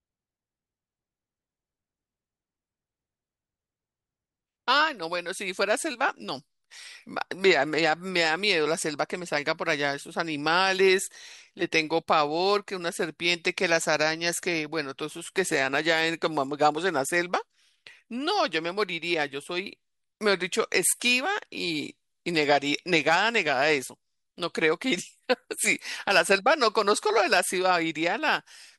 Ah, no, bueno, si fuera selva, no. Ma- Me da, me da- me da miedo la selva que me salga por allá, esos animales, le tengo pavor, que una serpiente, que las arañas, que bueno, todos esos que se dan allá en, como digamos, en la selva. No, yo me moriría. Yo soy, mejor dicho, esquiva y, y negaría, negada, negada a eso. No creo que iría. Sí, a la selva no conozco lo de la ciudad, iría a la,